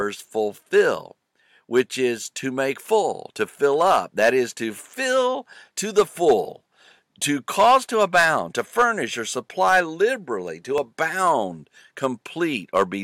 fulfill which is to make full, to fill up, that is, to fill to the full, to cause to abound, to furnish or supply liberally, to abound, complete, or be